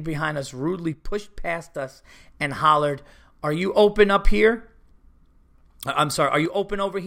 behind us rudely pushed past us and hollered, Are you open up here? Uh, I'm sorry, are you open over